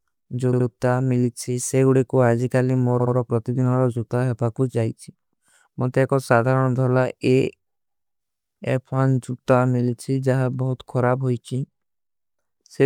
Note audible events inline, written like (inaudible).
ଜୁଟ୍ଟା ମିଲ ଚୀ। ସେ ଗୁଡେ କୋ ହାଜିକାଲୀ ମୌର ପ୍ରତୀ ଦିନାର ଜୁଟ୍ଟା ହେପା କୁଛ ଜାଈଚୀ। ମାତେ ଏକ ସାଧାରନ ଧଲା (hesitation) ଏଫାନ ଜୁଟ୍ଟା ମିଲ। ଚୀ ଜାହେ (hesitation) ବହୁତ ଖରାବ ହୋଈଚୀ ସେ